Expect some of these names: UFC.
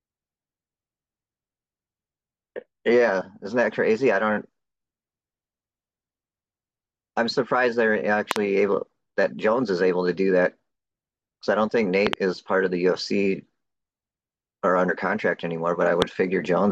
Yeah, isn't that crazy? I don't. I'm surprised they're actually able that Jones is able to do that because I don't think Nate is part of the UFC or under contract anymore. But I would figure Jones